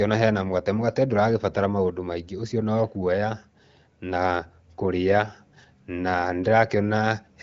ndĩrona he na mũgate, mũgate ndũragĩbatara maũndũ maingĩ, no kuoya na kũrĩa na nĩndĩrakĩona